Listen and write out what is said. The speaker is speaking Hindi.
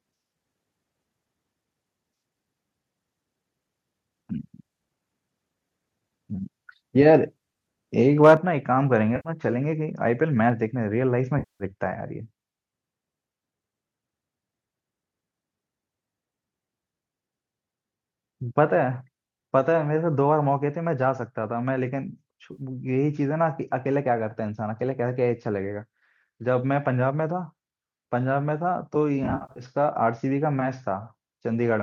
यार एक बार ना एक काम करेंगे अपना चलेंगे कि आईपीएल मैच देखने रियल लाइफ में दिखता है यार ये पता है पता है मेरे से दो बार मौके थे मैं जा सकता था मैं लेकिन छु- यही चीज है ना कि अकेले क्या करता है इंसान अकेले क्या क्या अच्छा लगेगा जब मैं पंजाब में था पंजाब में था तो यहाँ इसका आरसीबी का मैच था चंडीगढ़